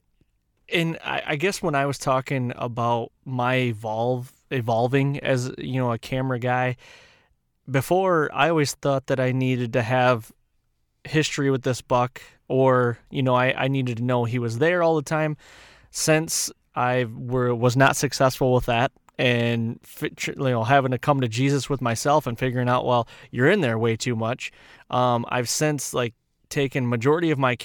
and I, I guess when I was talking about my evolve evolving as you know a camera guy before I always thought that I needed to have history with this buck or you know I, I needed to know he was there all the time since I were was not successful with that, and you know having to come to Jesus with myself and figuring out well you're in there way too much. Um, I've since like taken majority of my